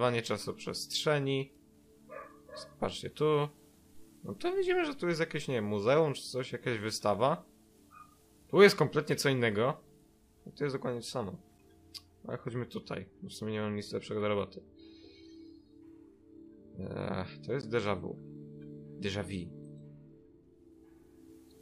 czasoprzestrzeni. Patrzcie tu. No to widzimy, że tu jest jakieś, nie wiem, muzeum czy coś, jakaś wystawa. Tu jest kompletnie co innego. I tu jest dokładnie to samo. Ale chodźmy tutaj. W sumie nie mam nic lepszego do roboty. Ech, to jest déjà vu. Déjà vu.